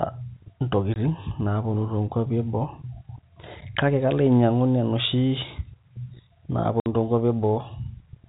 ntokitin naaponu toonkuapi eboo kake kalo ainyiang'u nena oshi naaponu tonkuapi eboo